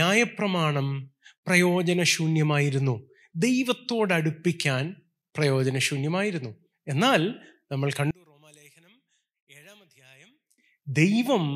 ന്യായപ്രമാണം പ്രയോജനശൂന്യമായിരുന്നു ദൈവത്തോടടുപ്പിക്കാൻ പ്രയോജനശൂന്യമായിരുന്നു എന്നാൽ നമ്മൾ കണ്ടു റോമാലേഖനം ഏഴാം അധ്യായം ദൈവം